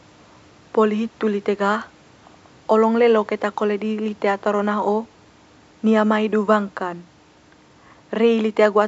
Poli hitu lite gah olong lelo keta kole di lite ata rona ho'o nia mai du wangka'n. Rei lite agu